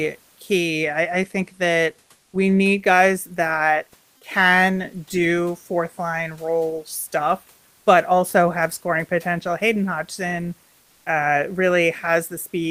key. I, I think that we need guys that can do fourth line role stuff but also have scoring potential. Hayden Hodgson uh, really has the speed.